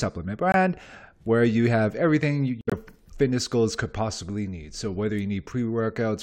supplement brand where you have everything your fitness goals could possibly need. So, whether you need pre workouts,